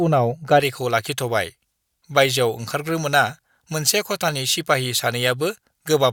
उनाव गारिखौ लाखिथबाय बायजोआव ओंखारग्रोमोना मोनसे खथानि सिपाहि सानैयाबो